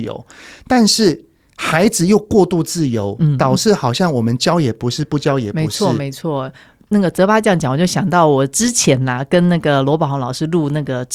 由，但是。孩子又过度自由，嗯、导致好像我们教也不是，不教也不是。没错，没错。那个泽巴这样讲，我就想到我之前呐跟那个罗宝豪老师录那个